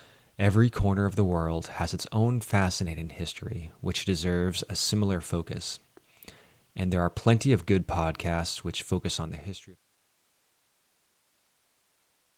Every corner of the world has its own fascinating history, which deserves a similar focus. And there are plenty of good podcasts which focus on the history of these other areas. What